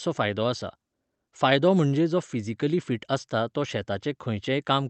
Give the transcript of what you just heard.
फायदो आसा. फायदो म्हणजे जो फिजीकली फीट आसता तो शेताचे खंयचेय काम